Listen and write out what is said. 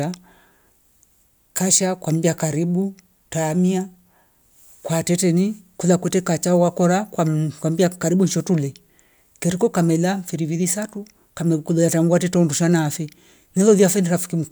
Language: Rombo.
kasha kwambia karibu tamia kwatete nyi kula kwete kachawa wakora kwa mmh kwambia karibu nccho tule kiriko kamela firiviri satu kamekulea tangu wateta undusha nafe mlolia fe ndrafiki